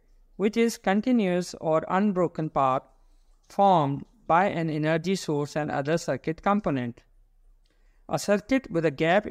which is continuous or unbroken path formed by an energy source and other circuit component. A circuit with a gap